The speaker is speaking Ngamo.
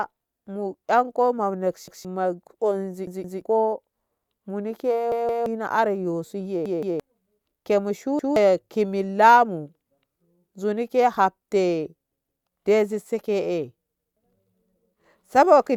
mu ako mam mekshi mak onzi anko mini ke mu ina arai yo su ye ke mu shutan ki mullamu zuni hatte dezi se ke'e saboki